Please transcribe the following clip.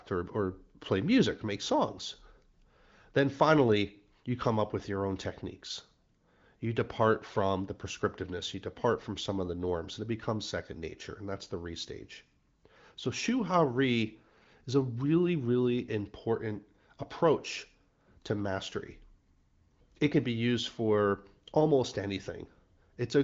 or, or play music, make songs. Then finally, you come up with your own techniques. You depart from the prescriptiveness, you depart from some of the norms, and it becomes second nature, and that's the restage. So shu ha Ri is a really, really important approach to mastery. It can be used for almost anything. It's a